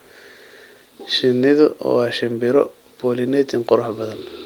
Shinnidu waa shimbiro pollinating qurux badan.